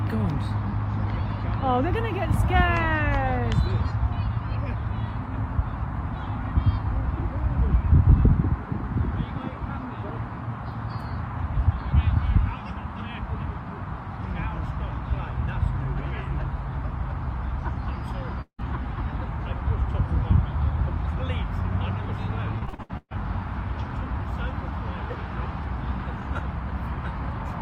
God. Oh, they're going to get scared.